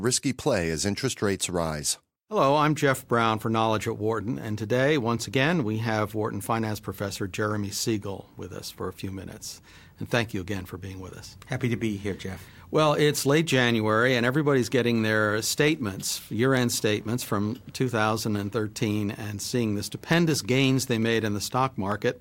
risky play as interest rates rise. Hello, I'm Jeff Brown for Knowledge at Wharton, and today, once again, we have Wharton Finance Professor Jeremy Siegel with us for a few minutes. And thank you again for being with us. Happy to be here, Jeff. Well, it's late January, and everybody's getting their statements, year end statements from 2013, and seeing the stupendous gains they made in the stock market,